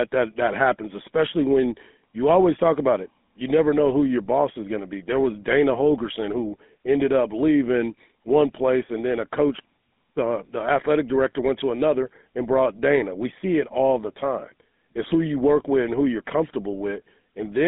that that happens, especially when you always talk about it you never know who your boss is going to be. There was Dana Holgorsen who ended up leaving one place, and then a coach, the the athletic director, went to another and brought Dana. We see it all the time. It's who you work with and who you're comfortable with, and then